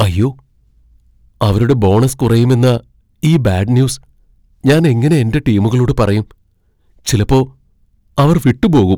അയ്യോ... അവരുടെ ബോണസ് കുറയുമെന്ന ഈ ബാഡ് ന്യൂസ് ഞാൻ എങ്ങനെ എന്റെ ടീമുകളോട് പറയും ? ചിലപ്പോ അവർ വിട്ടുപോകും.